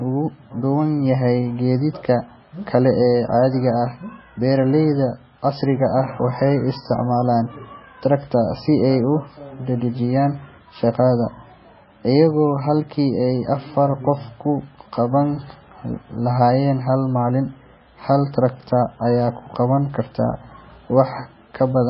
uga duwan yahay gaadiidka kale ee caadiga ah. Beeraleyda casriga ah waxay isticmaalaan tractor si ay u dedejiyaan shaqada, iyagoo halkii ay afar qof ku qaban lahaayeen hal maalin, hal tractor ayaa ku qaban kara wax ka badan